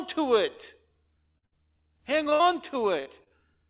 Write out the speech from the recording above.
to it. Hang on to it.